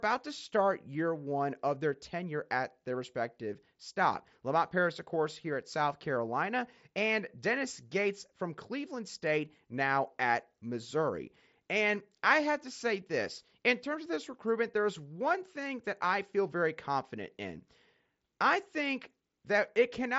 about to start year one of their tenure at their respective stop. Lamont Paris, of course, here at South Carolina, and Dennis Gates from Cleveland State now at Missouri. And I have to say this in terms of this recruitment, there's one thing that I feel very confident in. I think that it cannot